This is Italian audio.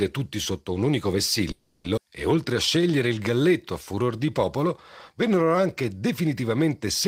tutti sotto un unico vessillo, e oltre a scegliere il galletto a furor di popolo, vennero anche definitivamente